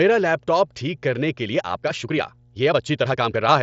میرا laptop ٹھیک کرنے کے لیے آپ کا شکریہ۔ یہ اب اچھی طرح کام کر رہا ہے۔